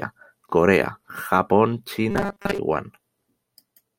Corea, Japón China Taiwán.